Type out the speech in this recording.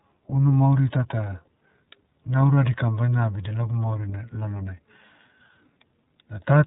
unu mauri tata, naura dikam baina abidia lagu mauri na- lalonai. Da tata